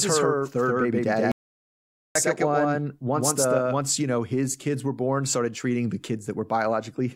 is her third baby daddy second one once the once you know his kids were born started treating the kids that were biologically